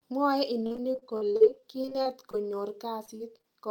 Mwae inoni koli kinet koyor kasit